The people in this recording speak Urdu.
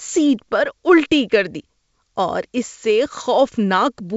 سیٹ پر الٹی کر دی اور اس سے خوفناک